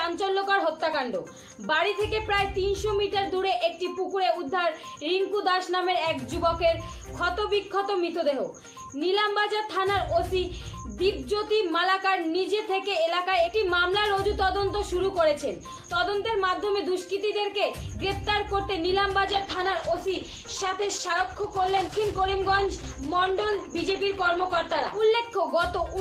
চাঞ্চল্যকর হত্যাকাণ্ড বাড়ি থেকে প্রায় তিনশো মিটার দূরে একটি পুকুরে উদ্ধার রিঙ্কু দাস নামের এক যুবকের ক্ষতবিক্ষত মৃতদেহ নীলামবাজার থানার ওসি দীপজ্যোতি মালাকার নিজে থেকে এলাকায় একটি মামলা রজু তদন্ত শুরু করেছেন তদন্তের মাধ্যমে দুষ্কৃতীদেরকে গ্রেপ্তার করতে নিলামবাজার থানার ওসি সাথে সারক্ষ করলেন দক্ষিণ করিমগঞ্জ মন্ডল বিজেপির কর্মকর্তারা উল্লেখ্য গত